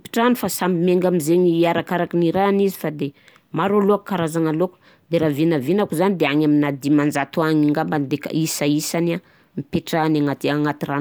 ipitrahany fa samy miainga am'zaigny arakaraky ny rahany izy fa de maro alôha karazagny laoko de raha ny vinavinako zany de agny amina dimanjato agny angambany deka isaisany an, ipetrahany agnaty rano